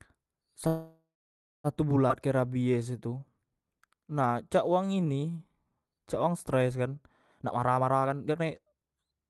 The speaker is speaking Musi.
satu bula ngobatke rabies e tu nah cak wang ini cak wang stress kan nak marah marah kan kernek